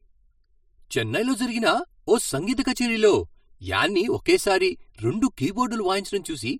చెన్నైలో జరిగిన ఓ సంగీత కచేరీలో యాన్నీ ఒకేసారి రెండు కీబోర్డులు వాయించటం చూసి